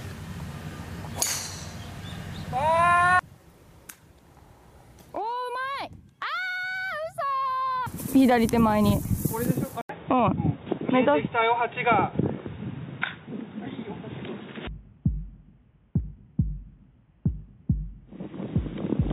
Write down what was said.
左手前にこれでしょあれうん、うん、目指したよ蜂が